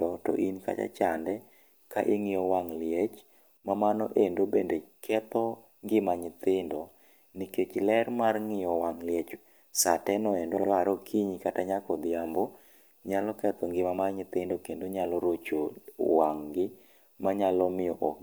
to in kacha chande ka ing'iyo wang' liech ma mano endo bende ketho ngima nyithindo nikech ler mar ng'iyo wang' liech sate no yare okinyi nyaka odhiambo nyalo ketho ngima mar nyithindo kendo nyalo rocho wang' gi ma nyalo miyo ok